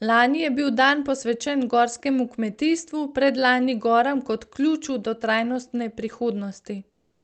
Lani je bil dan posvečen gorskemu kmetijstvu, predlani goram kot ključu do trajnostne prihodnosti.